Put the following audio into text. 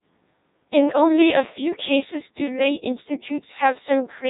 In only a few cases do lay institutes have some